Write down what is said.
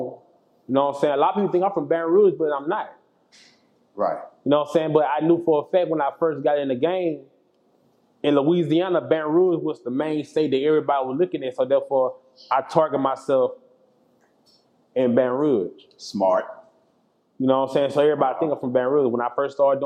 You know what I'm saying? A lot of people think I'm from Baton Rouge, but I'm not. Right. You know what I'm saying? But I knew for a fact when I first got in the game, in Louisiana, Baton Rouge was the main state that everybody was looking at. So therefore, I target myself in Baton Rouge. Smart. You know what I'm saying? So everybody think I'm from Baton Rouge. When I first started